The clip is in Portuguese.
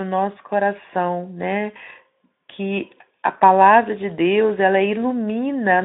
nosso coração, né? Que a palavra de Deus, ela ilumina a